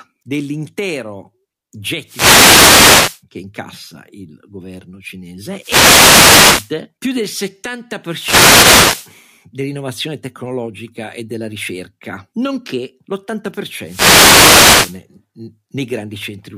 dell'intero gettito fiscale che incassa il governo cinese e, udite, udite, più del 70% dell'innovazione tecnologica e della ricerca, nonché l'80% dell'occupazione nei grandi centri